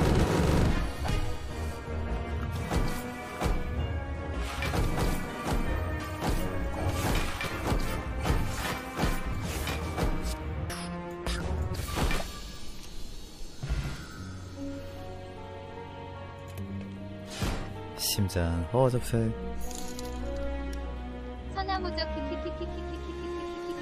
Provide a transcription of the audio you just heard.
짜어 접색 선나무적